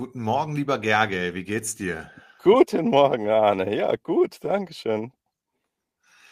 Guten Morgen, lieber Gerge. wie geht's dir? Guten Morgen, Arne. Ja, gut, Dankeschön.